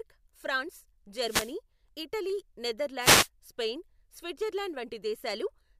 France, Germany, Italy, Netherlands, Spain, Switzerland వంటి దేశాలు